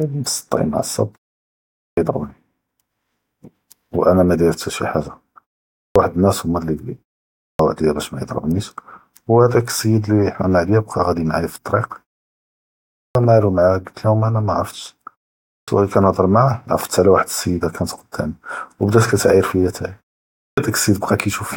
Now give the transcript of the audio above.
מסטי מעצ’ב ידרבני ואנא מא דאיר טאשי ח’אג’ה וואחד אלנאס הומא לי ח’מאו עליא באש מי’דרבניש, והדאק אלסייד לי ח’מאה עליא בקא ג’אדי מעיא פי אלטריק מאלו מעאק קתלו אנא מאערפתש כנהדר מעא’ו פת עלא וואחד אלסיידה כנת קדאמי בדאת תעאר פיא טא הדאק אלסייד, בקא כיישוף